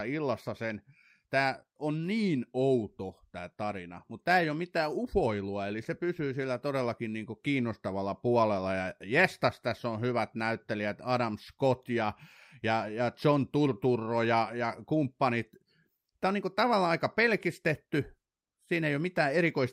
illassa sen. Tämä on niin outo tämä tarina, mutta tämä ei ole mitään ufoilua, eli se pysyy sillä todellakin niin kuin kiinnostavalla puolella. Ja jestas, tässä on hyvät näyttelijät, Adam Scott ja, ja, ja John Turturro ja, ja kumppanit Tämä on niin kuin tavallaan aika pelkistetty, siinä ei ole mitään erikoista